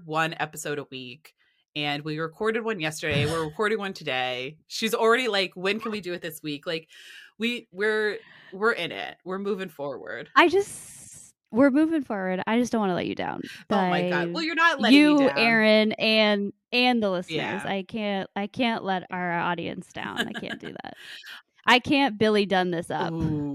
one episode a week and we recorded one yesterday we're recording one today she's already like when can we do it this week like we we're we're in it we're moving forward i just we're moving forward i just don't want to let you down oh my god well you're not letting you erin and and the listeners yeah. i can't i can't let our audience down i can't do that i can't billy done this up Ooh.